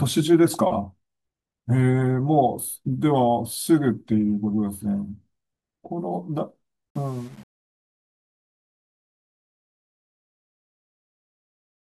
年中ですかええもう、すでは、すぐっていうことですね。この、な、うん、この夏ってこと